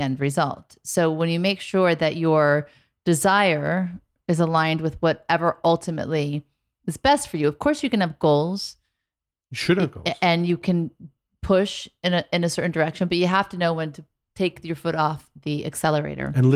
end result. So when you make sure that your desire is aligned with whatever ultimately is best for you, of course, you can have goals. You should have goals. And you can push in a, in a certain direction, but you have to know when to take your foot off the accelerator and